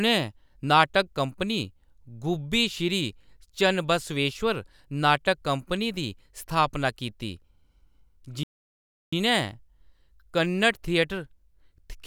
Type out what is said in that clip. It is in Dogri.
उʼनें नाटक कंपनी, गुब्बी श्री चन्नबसवेश्वर नाटक कंपनी दी स्थापना कीती, जिʼन्नै कन्नड़ थिएटर